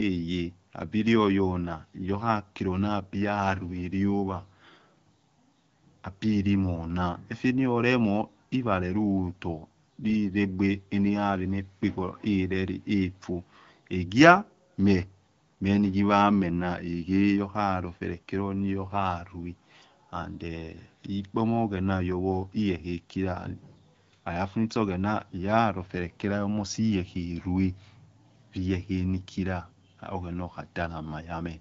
nabirioyona eyorhekeleor nabiyerue riowa nabiumhona efeniyore mho ewareloyotor erehaena yaremi epekho lo efo ekhua memenigul wamena ekheyokho kelono ra rofelerue ande ekpemokhenayo wo yelehei wkila laliafunisu ghena iya lofelekela ayomosi iyekheo rue iyekhei nikila oghena orhadalamaya meh.